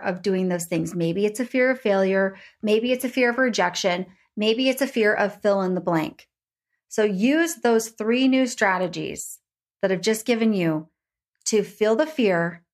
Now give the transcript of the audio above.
of doing those things. Maybe it's a fear of failure. Maybe it's a fear of rejection. Maybe it's a fear of fill in the blank. So use those three new strategies that I've just given you to feel the fear,